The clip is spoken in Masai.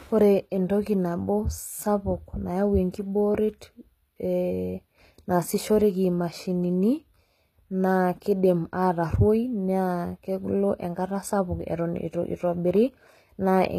Ore entoki nabo sapuk nayau enkibooret naasishoreki mashinini, naa kiidim atorruoi, naa keku ilo enkata sapuk eton itu itobiri, naa